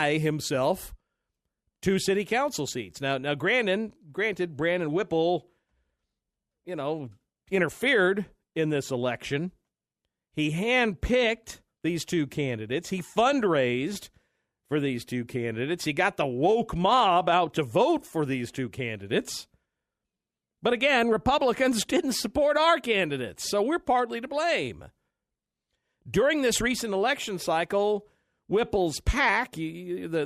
himself two city council seats. Now now Brandon granted Brandon Whipple you know interfered in this election. He handpicked these two candidates. He fundraised for these two candidates. He got the woke mob out to vote for these two candidates. But again, Republicans didn't support our candidates, so we're partly to blame. During this recent election cycle, Whipple's PAC, the, the